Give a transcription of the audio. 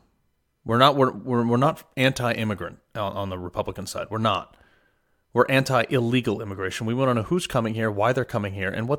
We're not we're, we're, we're not anti-immigrant on, on the Republican side. We're not. We're anti-illegal immigration. We want to know who's coming here, why they're coming here, and what